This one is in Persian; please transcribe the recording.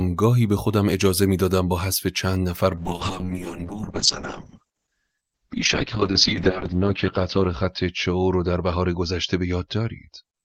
گاهی به خودم اجازه می دادم با حذف چند نفر با هم میان بر بزنم. بیشک حادثی دردناک قطار خط چهار رو در بهار گذشته به یاد دارید.